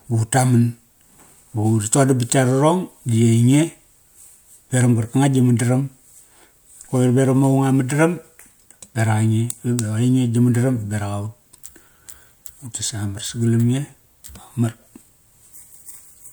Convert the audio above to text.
Ba utama, ba va uri todam bat yararong di ainge, veram qarkanga gi mandaram. Qoir veram aung a mandaram beraqa nge ainge gi mandaram ba berak aut. Utes ama mar sagalam nge. Mamar.